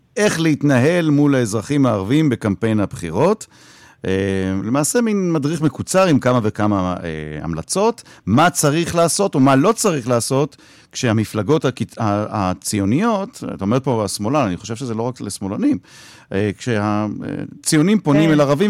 איך להתנהל מול האזרחים הערבים בקמפיין הבחירות. אה, למעשה מין מדריך מקוצר עם כמה וכמה אה, המלצות, מה צריך לעשות ומה לא צריך לעשות. כשהמפלגות הציוניות, את אומרת פה השמאלן, אני חושב שזה לא רק לשמאלנים, אה, כשהציונים פונים כן. אל ערבים